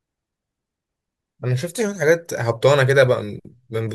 أنا شفت شوية حاجات هبطانة كده بقى من